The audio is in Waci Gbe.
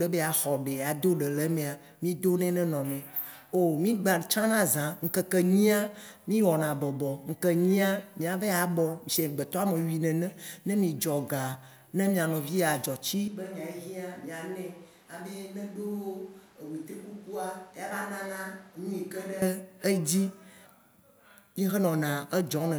ɖe be yea xɔ ɖe, ado ɖe le emea, mì donɛ ne nɔnɔewo. Mì gba tsãna azã, ŋkeke nyia mì wɔna bɔbɔ, ŋke nyia mìa va yi abɔ, sie gbetɔ ame wui nene, ne mì dzɔ ga, ne mìa nɔvi ya, adzɔtsi be nya ye hiea, mia nɛ, abe ne ɖo wetri kukua, ya va nana nu yi ke ɖe edzi. Mì xe nɔna edzɔm